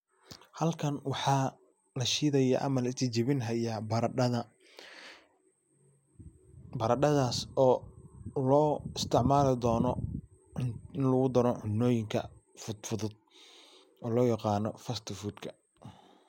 Halkan waxa lashidaya ama lajajiwin hay baradadha, baradadhas ooloisticmali dono, in lagudaro cunoyinka fudud oo loyaqano first food.